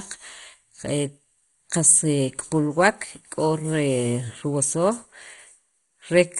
qas kipulwek, k'o riwosow, re